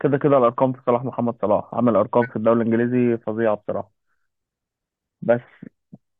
كده كده الارقام في صلاح محمد صلاح عمل ارقام في الدوري الانجليزي فظيعة بصراحة بس